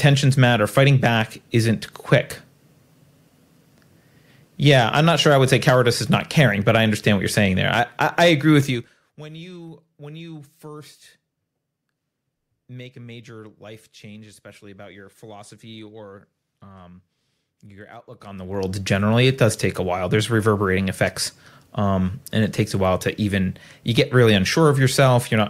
Intentions matter. Fighting back isn't quick." Yeah, I'm not sure. I would say cowardice is not caring, but I understand what you're saying there. I, I, I agree with you. When you when you first make a major life change, especially about your philosophy or um, your outlook on the world generally, it does take a while. There's reverberating effects, um, and it takes a while to even you get really unsure of yourself. You're not,